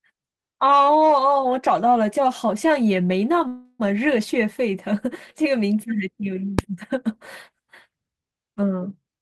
哦哦，哦我找到了，叫好像也没那么热血沸腾，这个名字还挺有意思。嗯